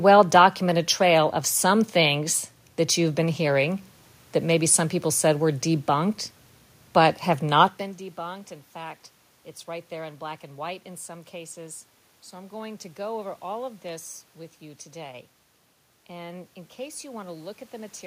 well documented trail of some things that you've been hearing that maybe some people said were debunked, but have not been debunked. In fact, it's right there in black and white in some cases. So I'm going to go over all of this with you today. And in case you want to look at the material